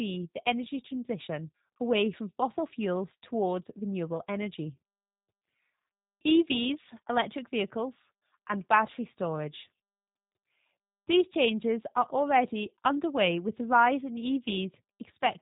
be the energy transition away from fossil fuels towards renewable energy. EVs, electric vehicles, and battery storage. These changes are already underway with the rise in EVs expected